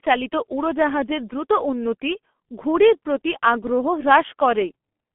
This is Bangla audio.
চালিত উড়ো জাহাজের দ্রুত উন্নতি ঘুড়ির প্রতি আগ্রহ হ্রাস করে।